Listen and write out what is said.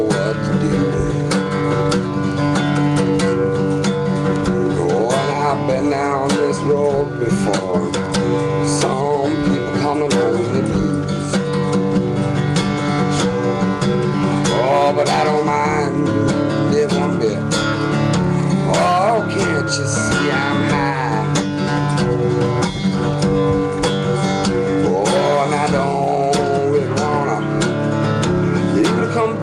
what to do. Oh, I've been down this road before. Some people coming over the Oh, but I don't mind. it one bit you see I'm high? Oh, and I don't really wanna. You to come